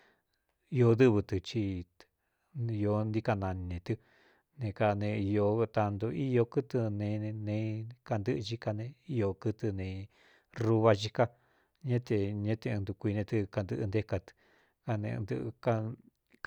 i dɨ́vɨ tɨ i ntíkanani ne tɨ ne kane tantu íō kɨtɨ ne ne kandɨꞌɨchi ka ne íō kɨtɨ ne ruva ciká ña é te ña é te ɨn ndukui ne tɨ kandɨ̄ꞌɨ nté ká tɨ kanɨkaxini